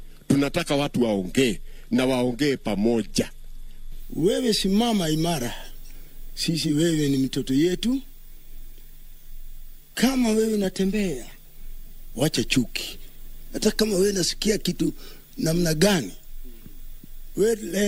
Tunataka watu waongee na waongee pamoja. Wewe simama imara sisi wewe ni mtoto yetu. Kama wewe natembea, wacha chuki. Hata kama wewe nasikia kitu namna gani, wewe